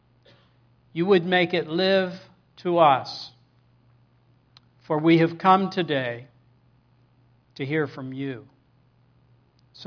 you would make it live to us. For we have come today to hear from you. So